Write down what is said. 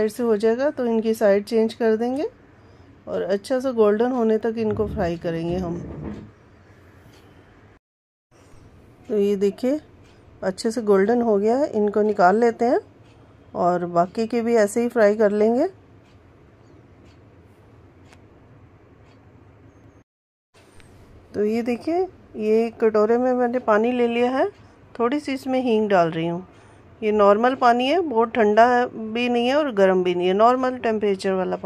से हो जाएगा तो इनकी साइड चेंज कर देंगे और अच्छा सा गोल्डन होने तक इनको फ्राई करेंगे हम तो ये देखिए अच्छे से गोल्डन हो गया है इनको निकाल लेते हैं और बाकी के भी ऐसे ही फ्राई कर लेंगे तो ये देखिए ये कटोरे में मैंने पानी ले लिया है थोड़ी सी इसमें हींग डाल रही हूँ ये नॉर्मल पानी है बहुत ठंडा भी नहीं है और गर्म भी नहीं है नॉर्मल टेम्परेचर वाला